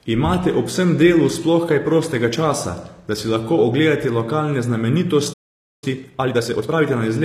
Imate ob vsem delu sploh kaj prostega časa, da si lahko ogledate lokalne znamenitosti ali da se odpravite na